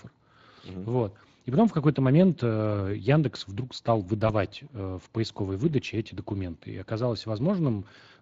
Угу. Вот. И потом в какой-то момент э, Яндекс вдруг стал выдавать э, в поисковой выдаче эти документы. И оказалось возможным